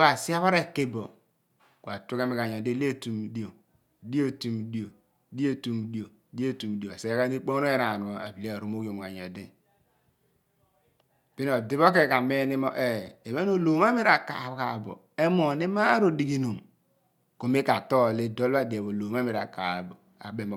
pho asia pho retu bo atughemi ghan yodi dio etum dio dio etum dio dio etum dio asighe ghan ikponu enaan pho abile aromoghiom ghan yodi bin odi kheen ke miin mo eeh. iphen olomo ami rakaagh gha bo emoghni maar odighi dum ku mi ka toli dol pho ade adien pho olomo ami rakaagh bo abem bo